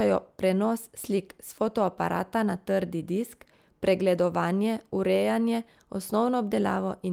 prenos slik s fotoaparata na trdi disk, pregledovanje, urejanje, osnovno obdelavo